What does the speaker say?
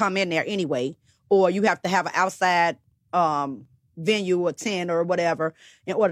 come in there anyway, or you have to have an outside um, venue or tent or whatever in order